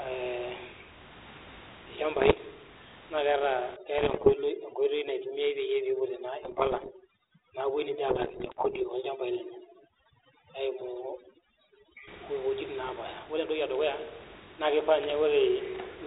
ilchambai naa keeta enkoitoi naitumiai pee eiputi mpalanapuoi alakinyie ninche Kodi olchambai lenye eyimu ewuejitin napasha ore ene dukuya naa kifaa ningas